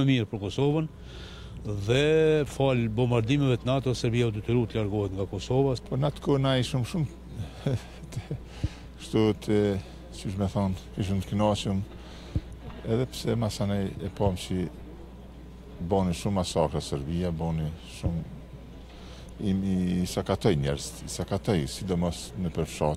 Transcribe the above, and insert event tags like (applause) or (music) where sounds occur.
e mirë për Kosovën, dhe fal bombardimeve të NATO, Serbia u detyru të largohet nga Kosova. Por në atë kohë na ishëm shumë, (laughs) kështu të, që shme thonë, ishëm të kënoqëm, edhe pse masane e pomë që boni shumë masakra Serbia, boni shumë, i, sakatoj njerës, i sakatoj, sidomos në përfshatra,